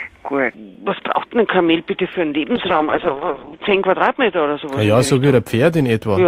gut. Was braucht denn ein Kamel bitte für einen Lebensraum? Also 10 Quadratmeter oder sowas? Ja, so wie ein Pferd in etwa.